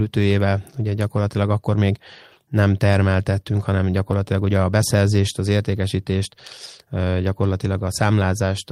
hátulütőjével, ugye gyakorlatilag akkor még nem termeltettünk, hanem gyakorlatilag ugye a beszerzést, az értékesítést, gyakorlatilag a számlázást,